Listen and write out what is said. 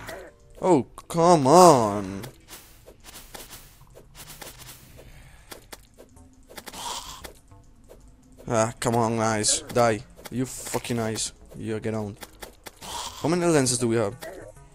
Oh, come on. Ah, come on, eyes. Die. You fucking eyes. You get on. How many lenses do we have?